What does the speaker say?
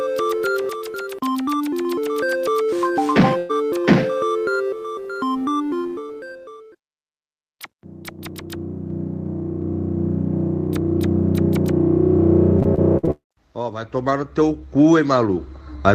Ó, vai tomar no teu cu, hein, maluco. Vai